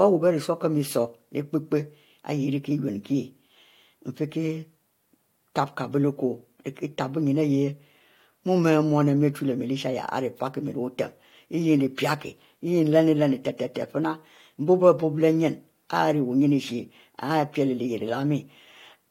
iwu bie rie suri ekpe kpe ari iuni kie nfiekie tubi kie bou leh kou, ari tubui binyin mu ari muie mie ichu leh mie lyishieh nunuie iri fieh mie lebutn ihieh nrri pie leh-fiena nbuiari buib lyine ari rie wuiine ishieh, ari piele lehyele ilehmie,